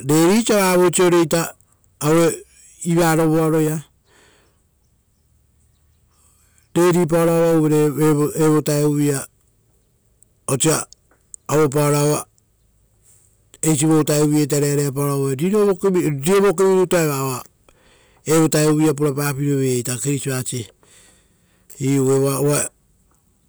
vavosiore iva rovoaro. Vatapopo paoro avauvere evo vutavi-ia. Riro vokivi taporo evoa purapapiro veira evoa iva